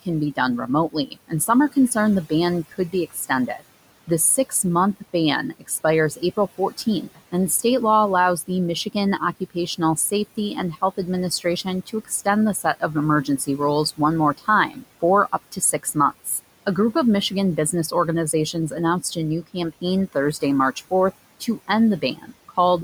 can be done remotely, and some are concerned the ban could be extended. The six month ban expires April 14th, and state law allows the Michigan Occupational Safety and Health Administration to extend the set of emergency rules one more time for up to six months. A group of Michigan business organizations announced a new campaign Thursday, March 4th, to end the ban called